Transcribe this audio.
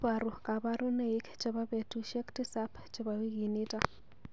Iparu kaparunaik chebo betushek tisab chebo wikinito.